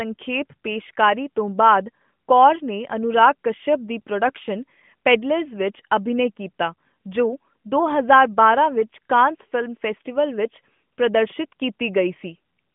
ਸੰਖੇਪ ਪੇਸ਼ਕਾਰੀ ਤੋਂ ਬਾਅਦ, ਕੌਰ ਨੇ ਅਨੁਰਾਗ ਕਸ਼ਯਪ ਦੀ ਪ੍ਰੋਡਕਸ਼ਨ ਪੈਡਲਰਜ਼ ਵਿੱਚ ਅਭਿਨੈ ਕੀਤਾ, ਜੋ ਦੋ ਹਜ਼ਾਰ ਬਾਰਾਂ ਵਿੱਚ ਕਾਨਸ ਫ਼ਿਲਮ ਫੈਸਟੀਵਲ ਵਿੱਚ ਪ੍ਰਦਰਸ਼ਿਤ ਕੀਤੀ ਗਈ ਸੀ।